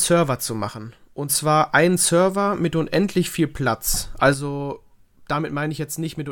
Server zu machen. Und zwar einen Server mit unendlich viel Platz. Also damit meine ich jetzt nicht mit